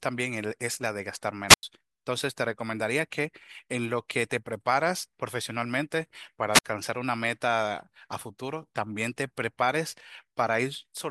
también el- es la de gastar menos. Entonces, te recomendaría que en lo que te preparas profesionalmente para alcanzar una meta a futuro, también te prepares para ir